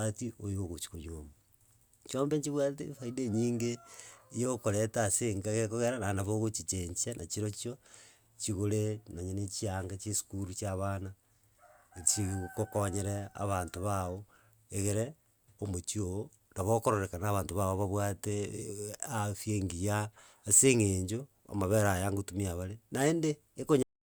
oyi ogochi konywomwa. Chiombe chibwate efaida enyinge yokoreta ase enka gekogera. ego ogichichechia na chirochio chigore. nonya chianga chie eskuru chia abana. chigokonyere abanto bao. Egere omochieo oo nabo okororekana abanto bao babwate afya engiya. ensengecho. amabere aya gotumia bare. Naende gekonyarekana